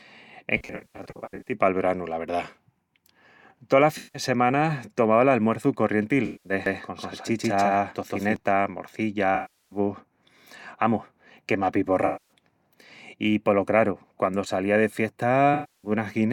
Enque no es pratu aparenti pal veranu, la verdá... Tolas fin-de-semanas tomava'l almuerçu corrienti ilrandés, con salchichas, tocineta, morcilla, güevus... amus, que m'apiporrava. I polo craru, quandu salía de fiesta, angunas Guinness